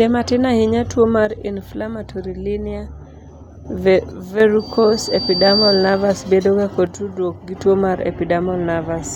matin ahinya tuo mar Inflammatory linear verrucous epidermal nevus bedoga kod tudruok gi tuo mar epidermal nevus